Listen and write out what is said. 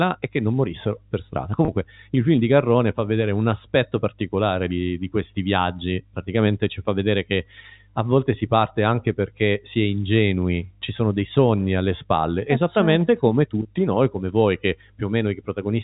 e che non morissero per strada. Comunque il film di Garrone fa vedere un aspetto particolare di, di questi viaggi, praticamente ci fa vedere che a volte si parte anche perché si è ingenui, ci sono dei sogni alle spalle, eh esattamente certo. come tutti noi, come voi, che più o meno i protagonisti